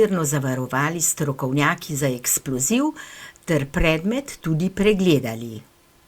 primerno zavarovali strokovnjaki za eksploziv ter predmet tudi pregledali.